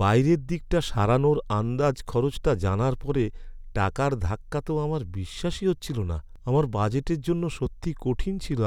বাইরের দিকটা সারানোর আন্দাজ খরচটা জানার পরে টাকার ধাক্কা তো আমার বিশ্বাসই হচ্ছিল না। আমার বাজেটের জন্য সত্যিই কঠিন ছিল